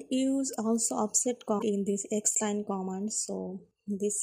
use also offset in this x line command so this